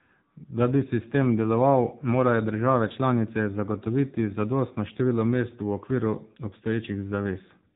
Da bi sistem deloval, morajo države članice zagotoviti zadostno število mest v okviru obstoječih zavez.